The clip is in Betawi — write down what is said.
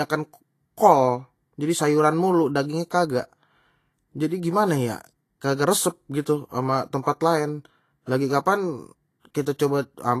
kol jadi sayuran mulu dagingnye kagak, jadi gimana ya kagak resep gitu ama tempat lain lagi kapan kita coba apa